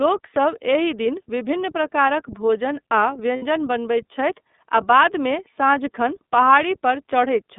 लोकसब एहि दिन विभिन्न प्रकारक भोजन आ व्यञ्जन बनबैत छथि आ बादमे साँझखन पहाड़ी पर चढ़ैत